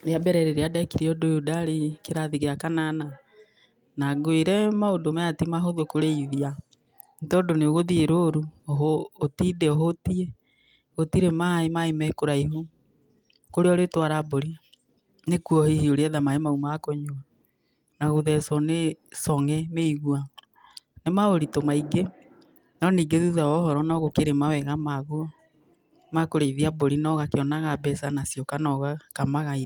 Rĩa mbere rĩrĩa ndekire ũndũ ũyũ ndarĩ kĩrathi gĩa kanana na ngwĩre maũndũ maya ti mahũthũ kũrĩithia, tondũ nĩ ũgũthiĩ rũũru ũtinde ũhũtiĩ, gũtirĩ maaĩ, maaĩ me kũraihu, kũrĩa ũrĩtwara mbũri nĩ kuo hihi ũrĩetha maaĩ mau ma kũnyua na gũthecwo nĩ cong'e, mĩigua. Nĩ maũritũ maingĩ, no ningĩ thutha wa ũhoro no gũkĩrĩ mawega maguo ma kũrĩithia mbũri na ũgakĩonaga mbeca nacio kana ũgakamaga